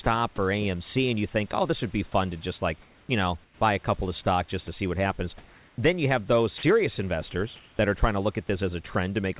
or AMC, and you think, oh, this would be fun to just like, you know, buy a couple of stock just to see what happens. Then you have those serious investors that are trying to look at this as a trend to make